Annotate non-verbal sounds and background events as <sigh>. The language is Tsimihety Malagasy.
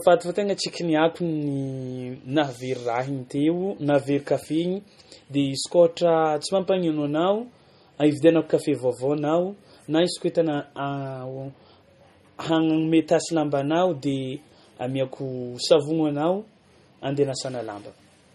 Azafady fa tegna tsy kiniako ny nahavery raha igny teo nahavery kafe igny de izy koa ôhatra tsy mampagnino anao a ividianako kafe vaovao anao na izy koa tegna <hesitation> o- hagnome tasy lambanao de amiako savogno anao andeha anasanao lamba.